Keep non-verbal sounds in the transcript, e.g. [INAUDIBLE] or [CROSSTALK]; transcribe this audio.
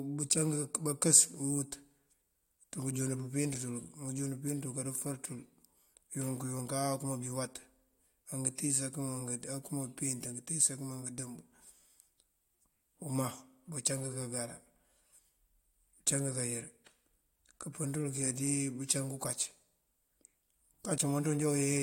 bëncang [HESITATION] bëkës uwúut unjundi pëmpíinţ ţël. Unjund pëmpíinţ ţël karufër ţël yunk yunk okëma bí wat angëntíis, akëma ngampíitësa ngëntíis angënkema ngëndëmb. Umaŋ bëncang kangara, bëncang kayër. Kampën ţël kayá dí bëncang unkac, unkac umënţun ajoo uyoye